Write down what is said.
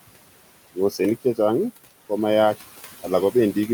Ng'osenik chechang' koma yaach alak kobendii